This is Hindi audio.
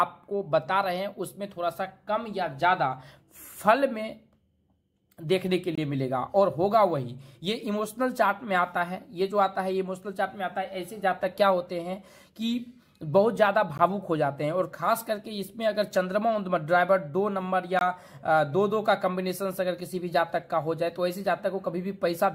आपको बता रहे हैं उसमें थोड़ा सा कम या ज़्यादा फल में देखने के लिए मिलेगा और होगा वही ये इमोशनल चार्ट में आता है ये जो आता है ये इमोशनल चार्ट में आता है ऐसे जातक क्या होते हैं कि बहुत ज़्यादा भावुक हो जाते हैं और खास करके इसमें अगर चंद्रमा उन्द्र ड्राइवर दो नंबर या दो दो का कम्बिनेशन अगर किसी भी जातक का हो जाए तो ऐसे जातक को कभी भी पैसा